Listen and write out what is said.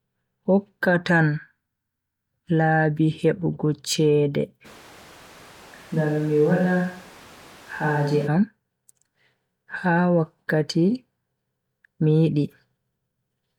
hokkatan labi hebugo chede ngam mi wada haje am ha wakkati mi yidi